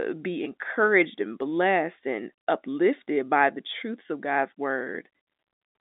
be encouraged and blessed and uplifted by the truths of God's word,